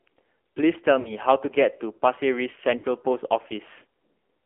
please tell how to get to Pasir Ris Central Post Office